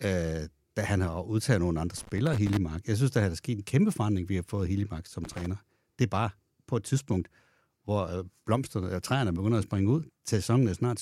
Øh, da han har udtaget nogle andre spillere, Hillemark. Jeg synes, der er sket en kæmpe forandring, vi har fået Hillemark som træner. Det er bare på et tidspunkt, hvor øh, blomsterne og øh, træerne begynder at springe ud. Sæsonen er snart